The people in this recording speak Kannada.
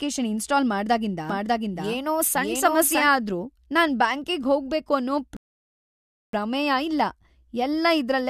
ಅಪ್ಲಿಕೇಷನ್ ಇನ್ಸ್ಟಾಲ್ ಮಾಡ್ದಾಗಿಂದ, ಏನೋ ಸಣ್ಣ್ ಸಮಸ್ಯೆ ಆದ್ರೂ ನಾನ್ ಬ್ಯಾಂಕಿಗ್‌ ಹೋಗ್ಬೇಕು ಅನ್ನೋ ಪ್ರಮೇಯ ಇಲ್ಲ. ಎಲ್ಲ ಇದ್ರಲ್ಲೇ